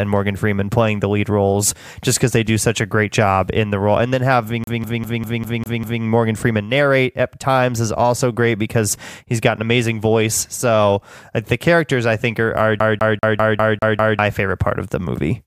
and Morgan Freeman playing the lead roles, just because they do such a great job in the role, and then having Morgan Freeman narrate at times is also great because he's got an amazing voice. So the characters I think are, are my favorite part of the movie.